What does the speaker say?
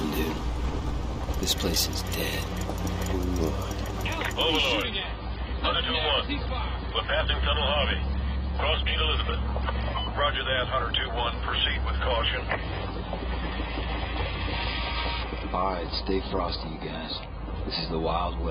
dude. This place is dead. Overlord. Overlord. Hunter 2-1. We're passing Tunnel Harvey. Cross Street Elizabeth. Roger that, Hunter 2-1. Proceed with caution. All right, stay frosty, you guys. This is the Wild